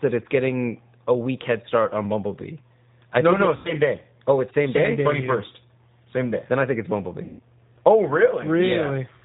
that it's getting a week head start on Bumblebee. I no, no, it, same day. Oh, it's same, same day. Twenty first, yeah. same day. Then I think it's Bumblebee. Oh, really? Really? Yeah.